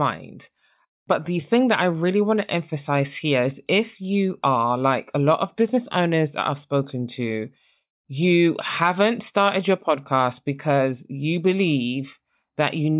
mind. But the thing that I really want to emphasize here is if you are like a lot of business owners that I've spoken to, you haven't started your podcast because you believe that you